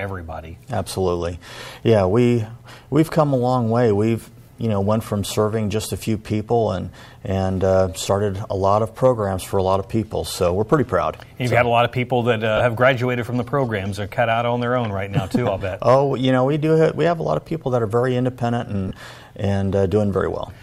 everybody. Absolutely. Yeah, we we've come a long way. We've you know, went from serving just a few people and, and uh, started a lot of programs for a lot of people. So we're pretty proud. And you've so. had a lot of people that uh, have graduated from the programs are cut out on their own right now too, I'll bet. oh, you know, we do. Have, we have a lot of people that are very independent and, and uh, doing very well.